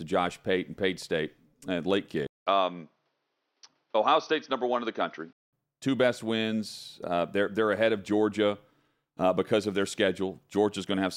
Josh Pate and Pate State and Late Kick. Um, Ohio State's number one in the country, two best wins. Uh, they're they're ahead of Georgia uh, because of their schedule. Georgia's going to have